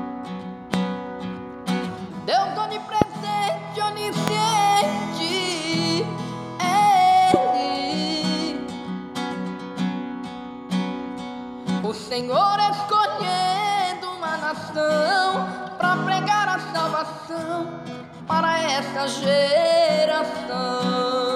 O Senhor escolhendo uma nação para pregar a salvação para essa geração.